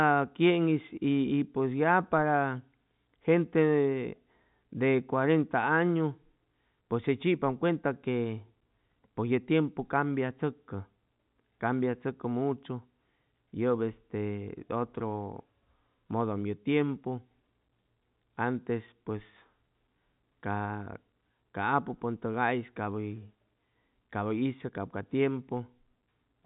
cada quien'is y pues ya para gente de cuarenta añu pues hʉy chipam cuenta que pʉj ye tiempu cambiachʉcʉ cambiachʉcʉ muchu yʉp este otro mʉdʉam ye tiempu antes pues ca ca apupʉn tʉgais cap hʉy cap hʉy hizʉ cap ca tiempu